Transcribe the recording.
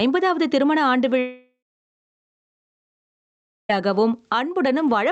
ஐம்பதாவது திருமண ஆண்டு விழா மகிழச்சியாகவும் அன்புடனும் வாழ